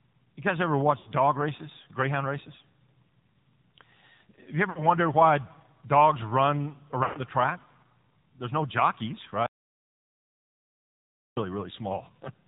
You guys ever watch dog races, greyhound races? Have you ever wondered why dogs run around the track? There's no jockeys, right? really, really small